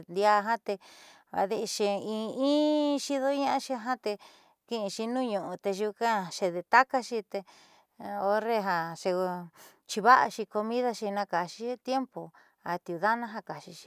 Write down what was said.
ndiaa jiaa tee vaade'e xeeinxi xiidona'axi jiaa tee ki'inxi nuunu'u tenyuuka xede taakaxi tee horre ja chiiva'axi comidaxi naaka'axixi tiempo atiudaana ja kaaxixi.